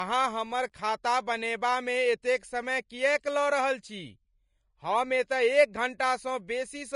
अहाँ हमर खाता बनएबामे एतेक समय किएक लऽ रहल छी? हम एतऽ एक घण्टासँ बेसी